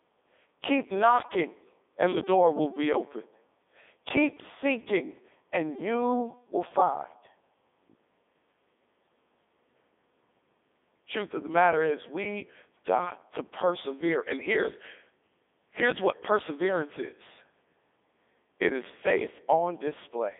Keep knocking and the door will be open. Keep seeking and you will find. Truth of the matter is, we've got to persevere. And here's, here's what perseverance is it is faith on display.